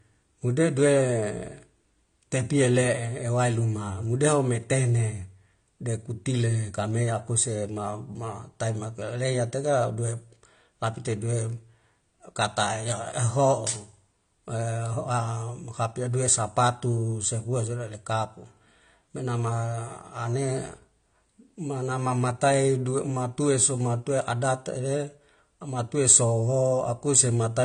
ududoe tepiele ewailuma mudeu metene dekutile kamea kuse ma ma taima kelea taga due epte due kata eho'u hape deusapatu, lekapo, menama ane nama matai due matue so matue adate'e matue soho kause matadeu